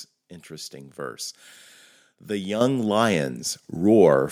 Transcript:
interesting verse. The young lions roar